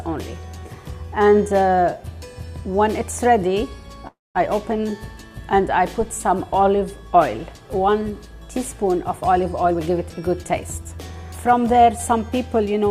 only. And uh, when it's ready, I open and I put some olive oil. One teaspoon of olive oil will give it a good taste. From there, some people, you know,